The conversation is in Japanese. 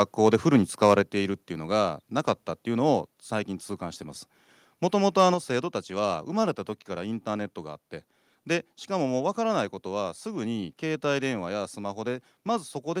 校でフルに使われているっていうのがなかったっていうのを最近痛感してます。もともとあの生徒たちは生まれた時からインターネットがあってでしかももう分からないことはすぐに携帯電話やスマホでまずそこで